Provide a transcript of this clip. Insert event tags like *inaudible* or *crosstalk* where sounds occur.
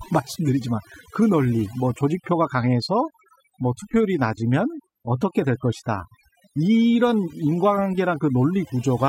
*laughs* 말씀드리지만 그 논리 뭐 조직표가 강해서 뭐 투표율이 낮으면 어떻게 될 것이다. 이런 인과관계랑 그 논리 구조가